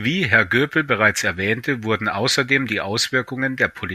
Wie Herr Goepel bereits erwähnte, wurden außerdem die Auswirkungen der